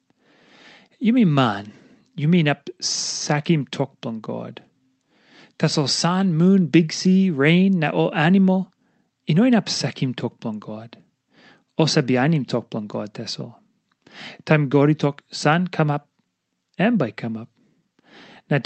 You mean man, you mean up sakim tokblon god. Tas sun, moon, big sea, rain, na o animo, inoin up sakim tokblon god. O sabianim tokblon god teso. Time goritok sun come up, and by come up. Na